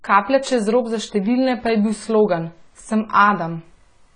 Kaplja čez rob za številne pa je bil slogan: "Sem Adam.